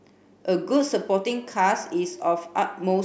a good supporting cast is of utmost